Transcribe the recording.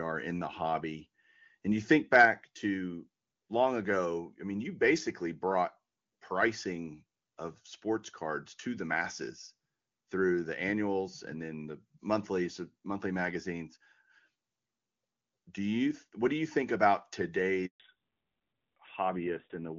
are in the hobby, and you think back to long ago, I mean, you basically brought pricing of sports cards to the masses through the annuals and then the monthly so monthly magazines. Do you what do you think about today's hobbyist and the